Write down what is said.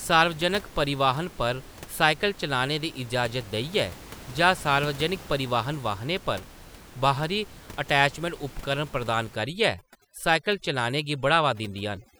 सार्वजनक परिवहन पर साइकल चलाने दी इजाज़त देइयै जां सार्वजनक परिवहन वाहनें पर बाहरी अटैचमेंट उपकरण प्रदान करियै साइकल चलाने गी बढ़ावा दिंदियां न।